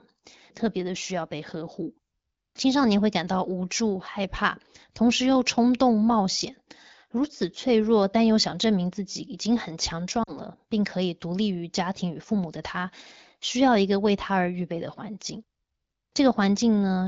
特别的需要被呵护。青少年会感到无助、害怕，同时又冲动、冒险。如此脆弱，但又想证明自己已经很强壮了，并可以独立于家庭与父母的他，需要一个为他而预备的环境。这个环境呢，